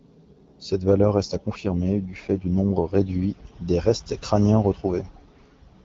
Cette valeur reste à confirmer du fait du nombre réduit des restes crâniens retrouvés.